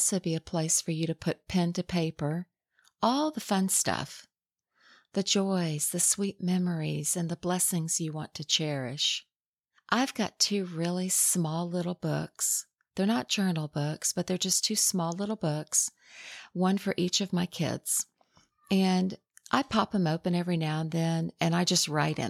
be a place for you to put pen to paper, all the fun stuff, the joys, the sweet memories, and the blessings you want to cherish. I've got two really small little books. They're not journal books, but they're just two small little books, one for each of my kids. And I pop them open every now and then and I just write in